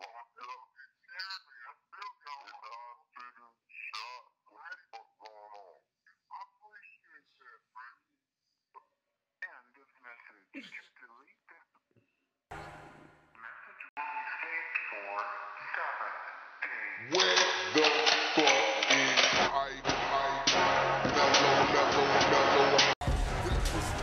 message. delete this message will where the fuck is hype? Mellow, mellow, mellow hype. This was